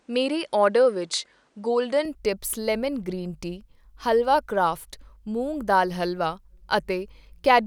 ਮੇਰੇ ਆਰਡਰ ਵਿੱਚ Golden Tips lemon green tea, halwa craft moong dal halwa ਅਤੇ